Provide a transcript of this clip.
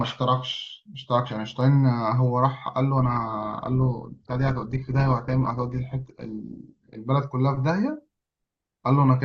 اشتركش ما اشتركش اينشتاين آه، هو راح قال له انا قال له البتاع دي هتوديك في داهيه وهتعمل هتودي الحته ال- البلد كلها في داهيه قال له انا كده